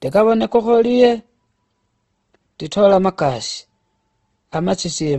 ndikavoneka ukolie, nditola amakasi, amasisimu,